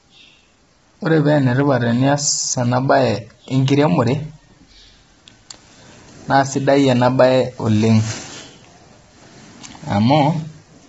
koreee paa enetipat teniaas ena bae enkirimoree naa enetipat oleng amuu